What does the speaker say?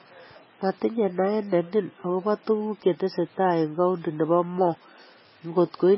Motinye naet ne nin agobo tugul che tesetai en kaunti nebo Mo, ngot ko